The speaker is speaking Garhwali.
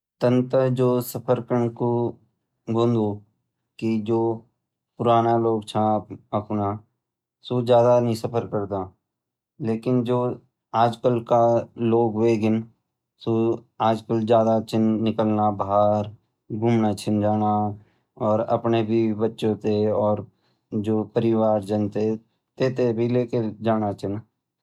तन त जु सफर करन कू बोल्दू कि जु पुराणा लोग छ अपना सु ज्यादा नी सफर करदा लेकिन जो आजकल का लोग होएगी सु आजकल ज्यादा छ निकलना बाहर घुमना छ जाणा और अपणा बीवी बच्चों तै और जु परिवार जन तै तै थैं भी ले कर जाणा छ